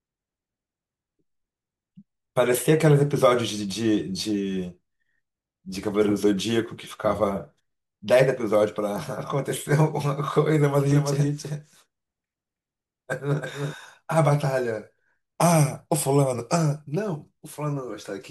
Parecia aqueles episódios de, de, de, de Cavaleiro do Zodíaco que ficava 10 episódios pra acontecer alguma coisa, mas a gente. A batalha. Ah, o fulano, ah, não, o fulano não está aqui.